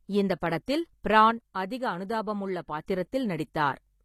இந்த படத்தில், பிரான் அதிக அனுதாபமுள்ள பாத்திரத்தில் நடித்தார்.